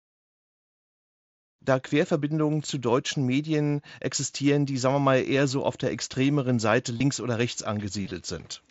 Also es ist interessant, wie da Querverbindungen zu deutschen Medien existieren, die, sagen wir mal, eher so auf der extremeren Seite links oder rechts angesiedelt sind. Deutschland.